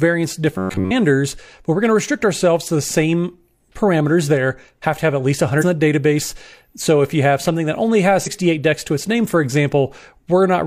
variance different commanders, but we're going to restrict ourselves to the same parameters there. Have to have at least 100 in the database. So if you have something that only has 68 decks to its name, for example, we're not